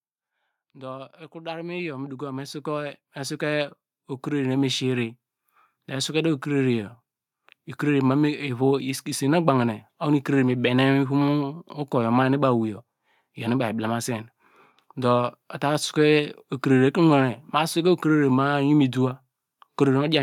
do ekro der mu iwin yor nu okrere nu evame sisi iri isn nu ogbankr okonu ikrere mi bene mu ukur yor ma nu ima wiyot iyor nu bow eblema sen ekre nu ogbanke ma soke okrere ma- a iwin midowa okrere odian